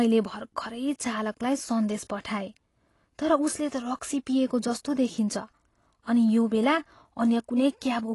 मैले भर्खरै चालकलाई सन्देश पठाएँ तर उसले त रक्सी पिएको जस्तो देखिन्छ अनि यो बेला अन्य कुनै क्याब